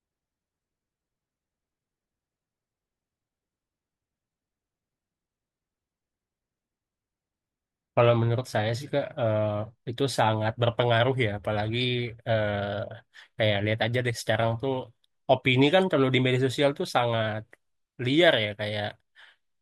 Kalau menurut saya sih Kak, eh, itu sangat berpengaruh ya, apalagi eh, kayak lihat aja deh sekarang tuh opini kan kalau di media sosial tuh sangat liar ya, kayak